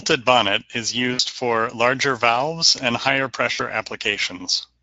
Bolted bonnet is used for larger valves and higher pressure applications.